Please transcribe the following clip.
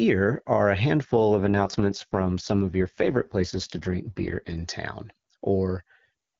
here are a handful of announcements from some of your favorite places to drink beer in town, or